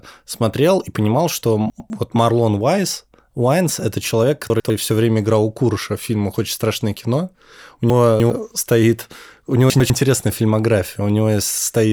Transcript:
смотрел и понимал, что вот Марлон Вайс, Уайнс – это человек, который все время играл у Курша в фильмах «Очень страшное кино». У него стоит у него очень интересная фильмография. У него стоит